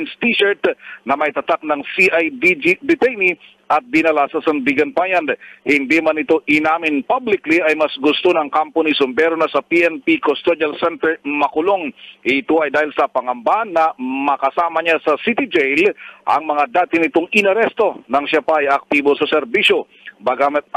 t-shirt na may tatak ng CIDG detainee at dinala sa Sandigan Bayan. Hindi man ito inamin publicly ay mas gusto ng kampo ni Sumbero na sa PNP Custodial Center makulong. Ito ay dahil sa pangamba na makasama niya sa city jail ang mga dati nitong inaresto nang siya pa ay aktibo sa serbisyo bagamat